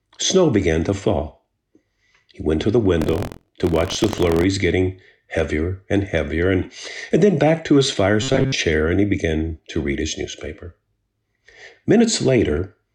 snow began to fall. He went to the window to watch the flurries getting heavier and heavier, and, and then back to his fireside chair and he began to read his newspaper. Minutes later,